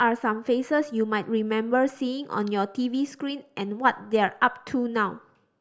are some faces you might remember seeing on your T V screen and what they're up to now